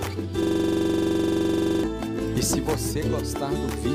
E se você gostar do